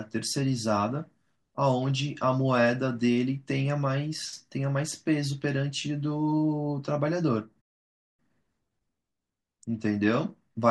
terceirizada, aonde a moeda dele tenha mais, tenha mais peso perante do trabalhador, entendeu? Vai,